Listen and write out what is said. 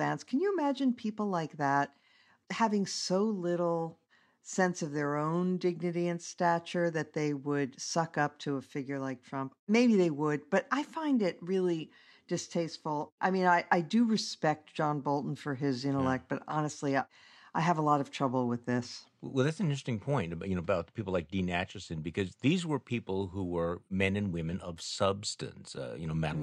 Vance, can you imagine people like that having so little sense of their own dignity and stature that they would suck up to a figure like Trump? Maybe they would, but I find it really distasteful. I mean, I, I do respect John Bolton for his intellect, yeah. but honestly, I, I have a lot of trouble with this. Well, that's an interesting point, you know, about people like Dean Acheson, because these were people who were men and women of substance. Uh, you know, Madeleine